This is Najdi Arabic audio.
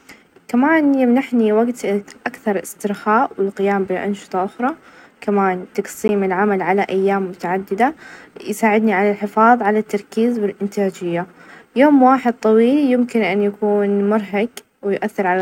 كمان يمنحني وقت أكثر استرخاء، والقيام بأنشطة أخرى، كمان تقسيم العمل على أيام متعددة يساعدني على الحفاظ على التركيز، والإنتاجية، يوم واحد طويل يمكن أن يكون مرهق، ويؤثر على